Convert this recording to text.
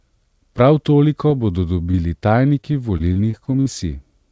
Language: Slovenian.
Prav toliko bodo dobili tajniki volilnih komisij.